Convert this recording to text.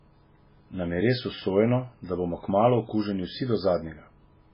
Nam je res usojeno, da bomo kmalu okuženi vsi do zadnjega?